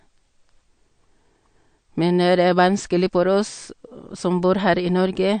Men er det vanskelig for oss som bor her i Norge.